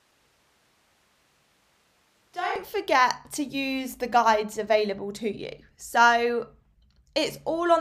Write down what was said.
don't forget to use the guides available to you. So it's all on